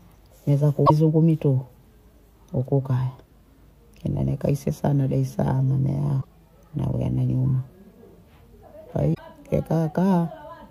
naeza kuunda mizungu mituhu huku kaya, kenda nikaisi sana daesaama neaha na uwene nyuma, kwa nkekaa kaa